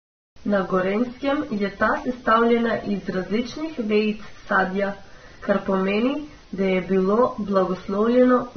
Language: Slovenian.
Na Gorenjskem je ta sestavljena iz različnih vejic sadja, kar pomeni, da je bilo blagoslovljeno